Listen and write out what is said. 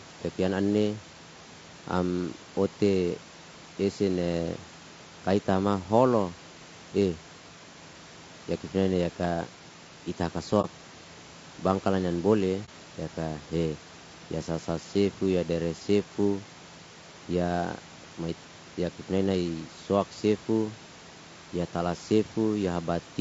ta kiya anni am ote ese ne kai tama holo e yakif nele yaka ita kasok bangka lanyan bole yaka he ya sa sa sefu ya dares sefu ya mait yakif na nai sok sefu ya tala sefu ya bahti